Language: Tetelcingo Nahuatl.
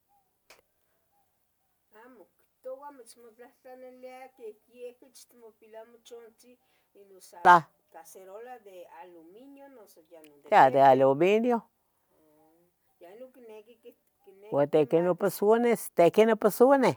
Amo quihtoua, miztmotlahtlailiya que yeh itcomopiyalia mochachantzin Tah cacerolas de aluminio noso yah non de peltre? Tah, tah de alumino. ¿teh quenih pusunih?